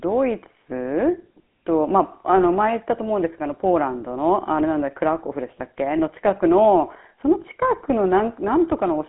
ドイツと、まあ、あの、前言ったと思うんですが、あの、ポーランドの、あれなんだ、クラクフでしたっけの近くの、その近くのなん、なんとかのお